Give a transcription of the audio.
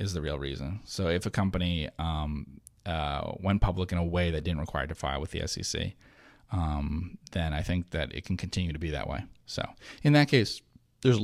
is the real reason. So if a company um, uh, went public in a way that didn't require to file with the SEC, um, then I think that it can continue to be that way. So in that case, there's